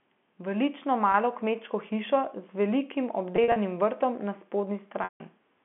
V lično malo kmečko hišo z velikim obdelanim vrtom na spodnji strani.